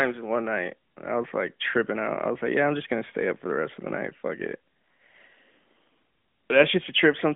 in one night. I was like tripping out. I was like, yeah, I'm just gonna stay up for the rest of the night. Fuck it. But that shit's a trip